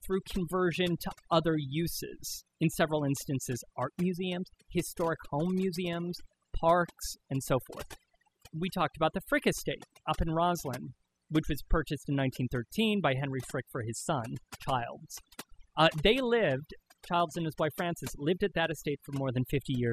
through conversion to other uses. In several instances, art museums, historic home museums, parks, and so forth. We talked about the Frick estate up in Roslyn, which was purchased in 1913 by Henry Frick for his son, Childs. Uh, they lived Childs and his wife Frances lived at that estate for more than 50 years